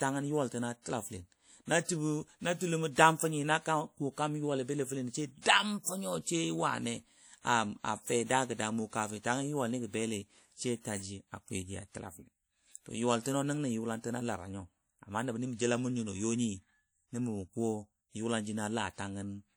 tangənɔ pergwam. na tʊlʊ mɔ dam fə nyo na ko tangən yʊwa li sa shik a fe dago dammwo kkafin tangən yuwa lɔ gə begi akwi a təla fəlen yuwal təno nəngən nə yula no lara nyo yuwal ni no yoi mə kole ja la tangən